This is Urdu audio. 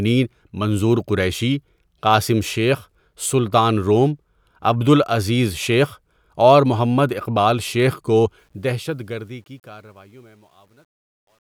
منظور قریشی، قاسم شیخ، سلطان روم، عبدالعزیز شیخ اور محمد اقبال شیخ کو دہشت گردی کی کارروائیوں میں معاونت اور